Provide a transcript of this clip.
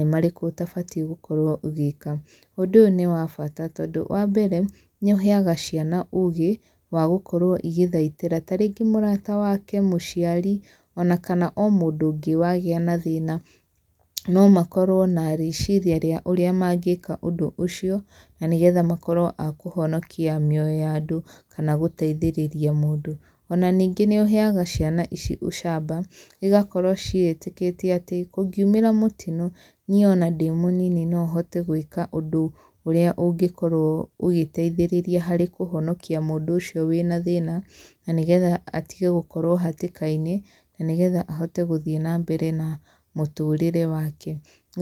marĩkũ ũtabati gũkorwo ũgĩĩka. Ũndũ ũyũ nĩ wa bata tondũ, wa mbere, nĩ ũheaga ciana ũũgĩ, wa gũkorwo igĩthaitĩra tarĩngĩ mũrata wake, mũciari, ona kana o mũndũ ũngĩ wagĩa na thĩna. No makorwo na rĩciria rĩa ũrĩa mangĩka ũndũ ũcio, na nĩgetha makorwo a kũhonokia mĩoyo ya andũ, kana gũteithĩrĩria mũndũ. Ona ningĩ nĩ ũheaga ciana ici ũcamba, igakorwo ciĩtĩkĩtie atĩ, kũngiumĩra mũtino, niĩ ona ndĩ mũnini no hote gwĩka ũndũ ũrĩa ũngĩkorwo ũgĩteithĩrĩria harĩ kũhonokia mũndũ ũcio wĩna thĩna, na nĩgetha atige gũkorwo hatĩka-inĩ, na nĩgetha ahote gũthiĩ na mbere na mũtũrĩre wake.